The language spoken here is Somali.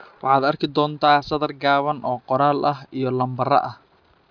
Waxaad arki doontaa sadar gaaban oo qoraal iyo lambaro ah.